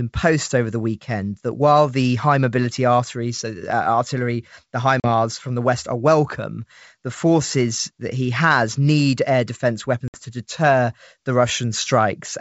Post over the weekend that while the high mobility arteries, so, uh, uh, artillery, the HIMARS from the west are welcome, the forces that he has need air defense weapons to deter the Russian strikes.